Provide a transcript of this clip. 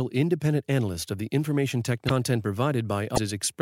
independent analyst of the information technology content provided by is expressly